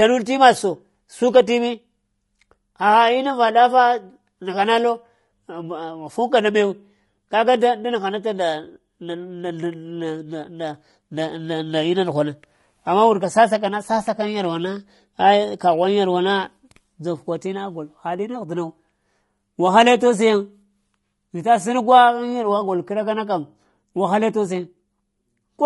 nul t’ imma so suka timi haha ina va ɗafa nəgha na lo ŋ fuka da mew kaga da nəgh na ta nda nda na- na- na- nda nda ghwanal amma warka sassaka, sassa ka na ŋ yarwa na, ha kahu ŋ yarwa na dzov kun tina agol, haɗ ina ahdəna wu, wahale tos yiŋ vita sən ka a gol ŋ yarwa k'ɗakana kəm wahala tos yiŋ